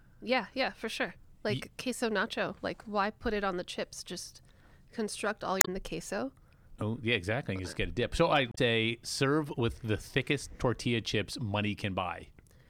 Yeah, yeah, for sure. Like queso nacho. Like why put it on the chips? Just construct all the queso. Oh yeah, exactly. You just get a dip. So I say serve with the thickest tortilla chips money can buy.